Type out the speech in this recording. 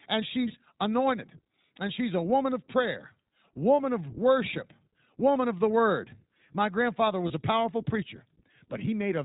And she's anointed. And she's a woman of prayer, woman of worship, woman of the word. My grandfather was a powerful preacher, but he made a